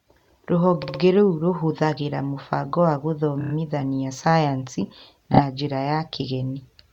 Rũhonge rũu rũhũthagĩra mũbango wa gũthomithia Sayansi na njĩra ya kĩgeni